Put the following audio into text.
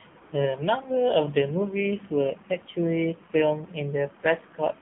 A number of the movies were actually filmed in the Prescott